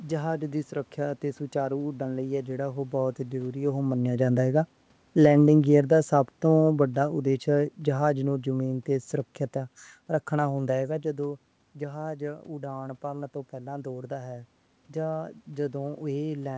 جہاز